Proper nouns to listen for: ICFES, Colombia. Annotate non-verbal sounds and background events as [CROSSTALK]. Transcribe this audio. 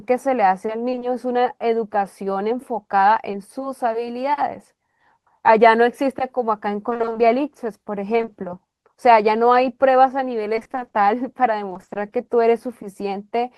que se le hace al niño es una educación enfocada en sus habilidades. Allá no existe como acá en Colombia el ICFES, por ejemplo. O sea, ya no hay pruebas a nivel estatal [LAUGHS] para demostrar que tú eres suficiente